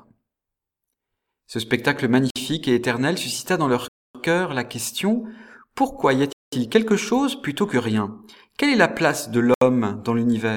Ce spectacle magnifique et éternel suscita dans leur cœur la question pourquoi y a-t-il quelque chose plutôt que rien Quelle est la place de l'homme dans l'univers